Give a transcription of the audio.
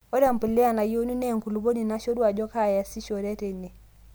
ore embuliya nayeuni naa enkulupuoni nashoru ajo kaa iyasishore teine